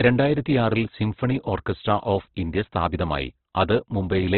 രണ്ടായിരത്തിയാറിൽ symphony orchestra of India സ്ഥാപിതമായി, അത് മുംബൈയിലെ